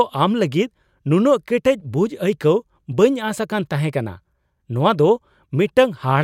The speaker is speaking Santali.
ᱟᱢ ᱞᱟᱹᱜᱤᱫ ᱱᱩᱱᱟᱹᱜ ᱠᱮᱴᱮᱡ ᱵᱩᱡᱷ ᱟᱹᱭᱠᱟᱹᱣ ᱵᱟᱹᱧ ᱟᱥ ᱟᱠᱟᱱ ᱛᱟᱦᱮᱠᱟᱱᱟ ᱾ ᱱᱚᱣᱟ ᱫᱚ ᱢᱤᱫᱴᱟᱝ